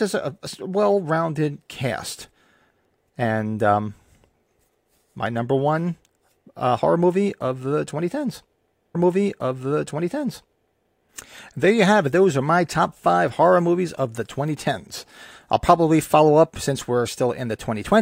just a, a well-rounded cast. And um, my number one uh, horror movie of the 2010s. There you have it. Those are my top five horror movies of the 2010s. I'll probably follow up since we're still in the 2020s